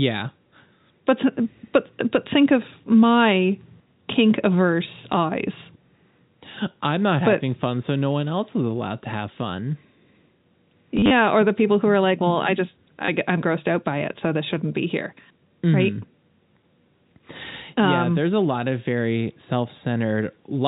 Yeah. But th- but but think of my kink averse eyes. I'm not but, having fun, so no one else is allowed to have fun. Yeah, or the people who are like, well, I just I, am grossed out by it, so this shouldn't be here, mm-hmm. right? Mm yeah, um, there's a lot of very self centered,